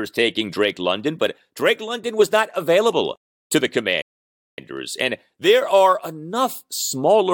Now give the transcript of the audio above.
taking Drake London, but Drake London was not available to the Commanders. And there are enough smaller